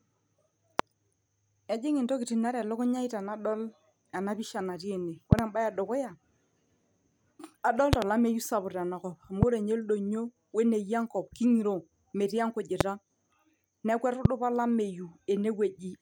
ejing intokiting are elukunya ai tenadol ena pisha natii ene ore embaye edukuya adolta olameyu sapuk tenakop amu ore inye ildonyio weneyia enkop king'iro metii enkujita neku etudupa olameyu enewueji